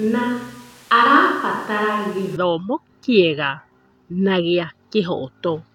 arabatara gĩthomo kĩega na gĩa kĩhooto.